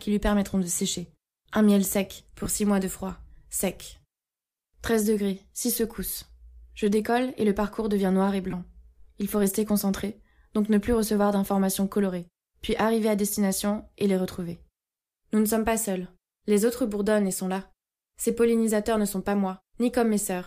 qui lui permettront de sécher. Un miel sec, pour six mois de froid. Sec. 13 degrés, six secousses. Je décolle et le parcours devient noir et blanc. Il faut rester concentré, donc ne plus recevoir d'informations colorées, puis arriver à destination et les retrouver. Nous ne sommes pas seuls. Les autres bourdonnent et sont là. Ces pollinisateurs ne sont pas moi, ni comme mes sœurs.